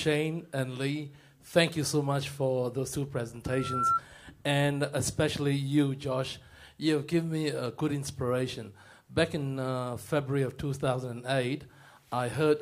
Shane and Lee Thank you so much for those two presentations, and especially you, Josh. You've given me a good inspiration. Back in uh, February of 2008, I heard